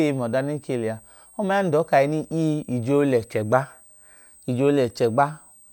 ml’oda neke lẹya omaya nun dọọ kahinii ii ije olẹ chegba, ije olẹ chẹgba